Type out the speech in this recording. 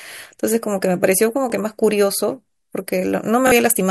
Entonces como que me pareció como que más curioso porque lo- no me había lastimado